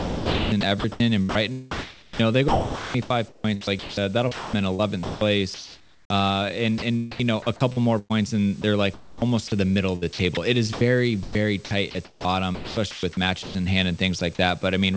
Leeds and Everton and Brighton, you know, they go up to 25 points, like you said. That'll put them in 11th place. Uh, and and you know a couple more points and they're like almost to the middle of the table. It is very very tight at the bottom, especially with matches in hand and things like that. But I mean,